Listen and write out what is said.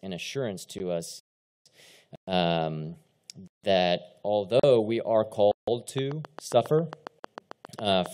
and assurance to us um, that although we are called to suffer uh,